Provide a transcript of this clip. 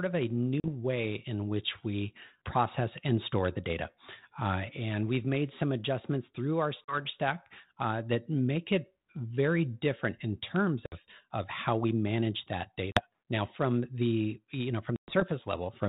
of a new way in which we process and store the data, uh, and we've made some adjustments through our storage stack uh, that make it very different in terms of of how we manage that data. Now, from the you know from surface level,